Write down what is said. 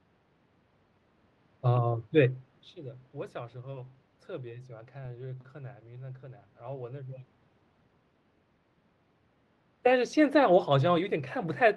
啊、对，是的，我小时候特别喜欢看就是柯南、名侦探柯南，然后我那时候，但是现在我好像有点看不太